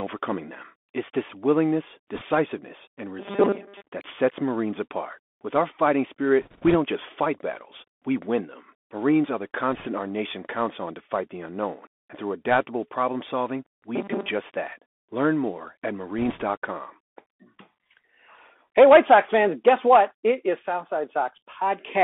overcoming them. It's this willingness, decisiveness, and resilience that sets Marines apart. With our fighting spirit, we don't just fight battles, we win them. Marines are the constant our nation counts on to fight the unknown, and through adaptable problem solving, we do just that. Learn more at marines.com. Hey, White Sox fans, guess what? It is Southside Sox Podcast